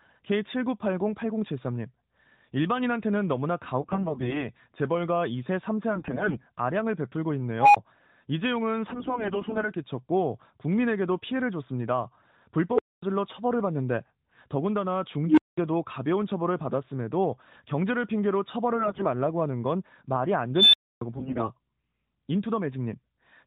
K79808073님. 일반인한테는 너무나 가혹한 법이 재벌과 2세, 3세한테는 아량을 베풀고 있네요. 이재용은 삼성에도 손해를 끼쳤고 국민에게도 피해를 줬습니다. 불법을 저질러 처벌을 받는데 더군다나 중죄인데도 가벼운 처벌을 받았음에도 경제를 핑계로 처벌을 하지 말라고 하는 건 말이 안 얘기라고 봅니다. 인투더 매직님.